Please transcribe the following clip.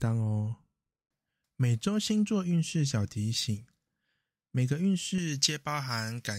铛哦。每周星座运势小提醒，每个运势皆包含感